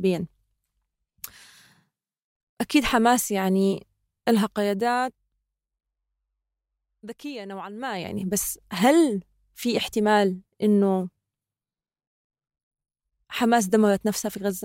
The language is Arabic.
عربيا اكيد حماس يعني لها قيادات ذكيه نوعا ما يعني بس هل في احتمال انه حماس دمرت نفسها في غزه